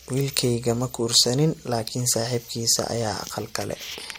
Wilkeyga makursanin lkni saxibkisa aya aqal kale.